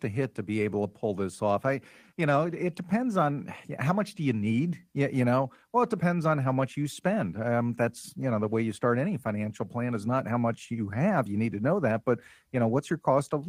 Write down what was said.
to hit to be able to pull this off. I, you know, it, it depends on how much do you need. Yeah, you, know, well, it depends on how much you spend. Um, that's you know the way you start any financial plan is not how much you have. You need to know that, but you know what's your cost of